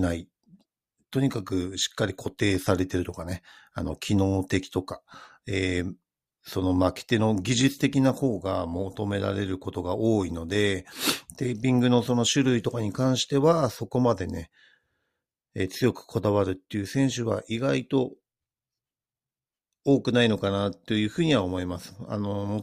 ない。とにかくしっかり固定されてるとかね、あの、機能的とか、えー、その巻き手の技術的な方が求められることが多いので、テーピングのその種類とかに関しては、そこまでね、えー、強くこだわるっていう選手は意外と多くないのかなというふうには思います。あの、も